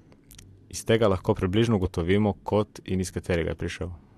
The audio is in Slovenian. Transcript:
Iz tega lahko približno ugotovimo kot, iz katerega je prišel.